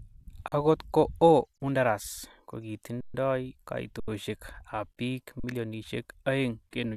Akot ko oo Honduras, kokitindo kaitosiek ab bik milionisiek 2.3